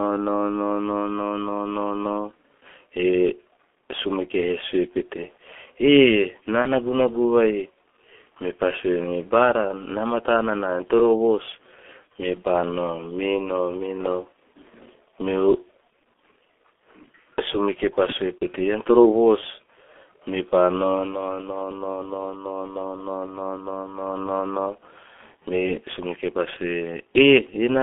nao nao nao nao nao nao nao, eh sumeke he sue pete "eh nagunagu vai" mepa sue venei, "bara na mataa nana ean toro voos." Mepa nao, me nao me nao me sumeke pa sue, "ean toro voos". Me pa noa noa noa noa noa noa noa noa noa noa noa noa, me sumeke pa suee, "eh ena